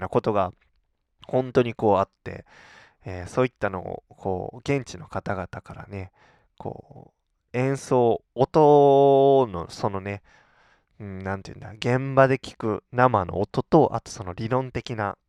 なことが本当にこうあってえー、そういったのをこう現地の方々からねこう演奏音のそのね何て言うんだ現場で聞く生の音とあとその理論的な